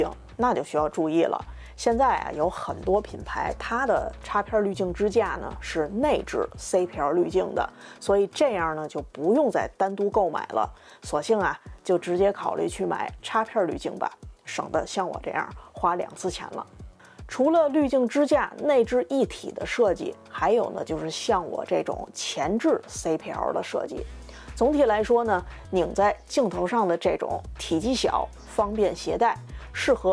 那就需要注意了。现在啊有很多品牌，它的插片滤镜支架呢是内置 CPL 滤镜的，所以这样呢就不用再单独购买了，索性啊就直接考虑去买插片滤镜吧，省得像我这样花两次钱了。除了滤镜支架内置一体的设计，还有呢，就是像我这种前置 CPL 的设计。总体来说呢，拧在镜头上的这种体积小，方便携带，适合